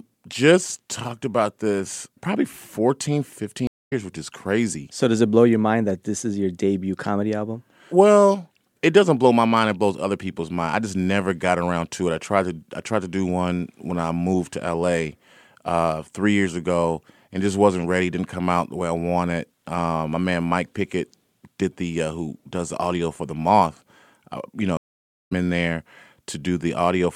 just talked about this probably 14, 15 years, which is crazy. So does it blow your mind that this is your debut comedy album? Well, it doesn't blow my mind, it blows other people's mind. I just never got around to it. I tried to I tried to do one when I moved to LA uh, three years ago and just wasn't ready, didn't come out the way I wanted. Um, my man Mike Pickett did the uh, who does the audio for the Moth. Uh, you know, in there to do the audio